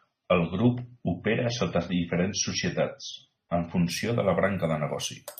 El grup opera sota diferents societats, en funció de la branca de negoci.